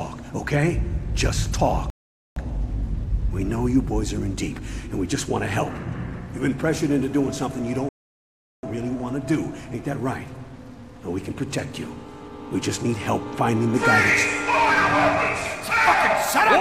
talk, okay? Just talk. We know you boys are in deep, and we just want to help. You've been pressured into doing something you don't really want to do. Ain't that right? No, we can protect you. We just need help finding the guidance. Fucking shut up!